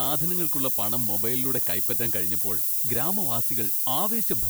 സാധനങ്ങൾക്കുള്ള പണം മൊബൈലിലൂടെ കൈപ്പറ്റാൻ കഴിഞ്ഞപ്പോൾ ഗ്രാമവാസികൾ ആവേശഭരിതരായി.